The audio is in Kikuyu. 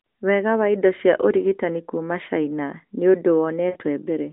Wega wa indo cia ũrĩgitani kuuma China nĩ ũndũ wonetwe mbere